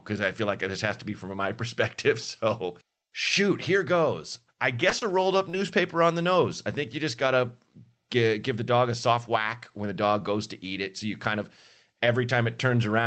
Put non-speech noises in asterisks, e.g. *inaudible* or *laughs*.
because I feel like this has to be from *laughs* my perspective. *laughs* So shoot, here goes. I guess a rolled up newspaper on the nose. I think you just gotta g- give the dog a soft whack when the dog goes to eat it. So you kind of every time it turns